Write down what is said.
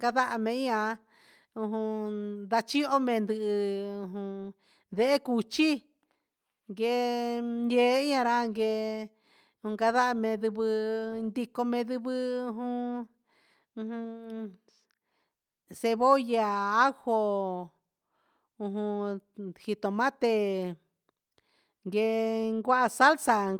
candaha mei ia ujun vachio mendi vehe cuchi guee guee io ra cavaha ndi medi ujun cebolla ajo ujun jitomate guee guaha salsa